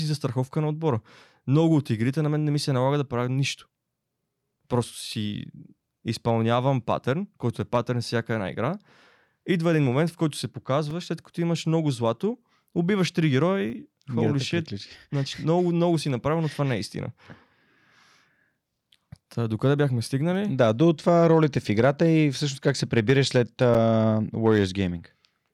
застраховка на отбора. Много от игрите на мен не ми се налага да правя нищо. Просто си изпълнявам патърн, който е патърн всяка една игра. Идва един момент, в който се показваш, след като имаш много злато, убиваш три героя и Holy Значи, много, много си направил, но това не е истина. Та, къде бяхме стигнали? Да, до това ролите в играта и всъщност как се пребираш след uh, Warriors Gaming